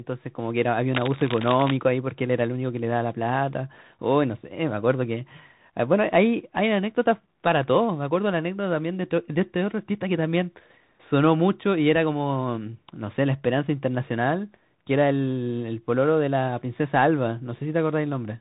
entonces como que era, había un abuso económico ahí porque él era el único que le daba la plata. Uy, no sé, me acuerdo que, ah, bueno, hay hay anécdotas para todo, me acuerdo la anécdota también de, to- de este otro artista que también sonó mucho y era como, no sé, la Esperanza Internacional, que era el, el pololo de la princesa Alba, no sé si te acordáis el nombre.